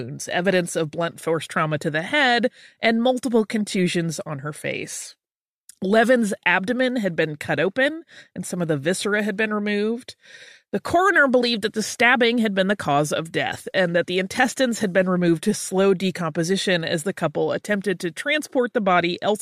wounds, evidence of blunt force trauma to the head, and multiple contusions on her face. Levin's abdomen had been cut open, and some of the viscera had been removed. The coroner believed that the stabbing had been the cause of death and that the intestines had been removed to slow decomposition as the couple attempted to transport the body